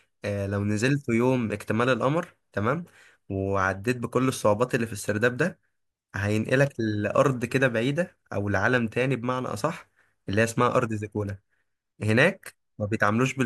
آه لو نزلت يوم اكتمال القمر تمام وعديت بكل الصعوبات اللي في السرداب ده هينقلك لارض كده بعيده او لعالم تاني بمعنى اصح اللي هي اسمها ارض زيكولا هناك ما بيتعاملوش